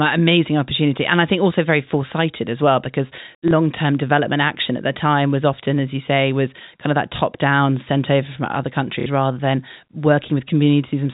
Amazing opportunity. And I think also very foresighted as well, because long term development action at the time was often, as you say, was kind of that top down sent over from other countries rather than working with communities